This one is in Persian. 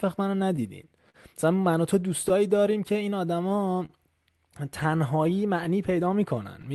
وقت منو ندیدین مثلا من و تو دوستایی داریم که این آدما تنهایی معنی پیدا میکنن